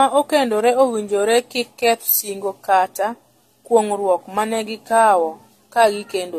okendore owinjore kik keth singo kata kuong'ruok mane gikawo ka gikendore.